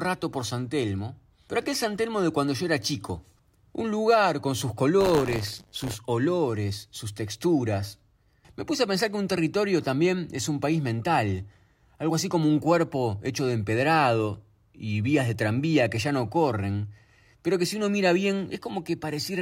rato por San Telmo, pero aquel San Telmo de cuando yo era chico. Un lugar con sus colores, sus olores, sus texturas. Me puse a pensar que un territorio también es un país mental, algo así como un cuerpo hecho de empedrado y vías de tranvía que ya no corren, pero que si uno mira bien es como que parecieran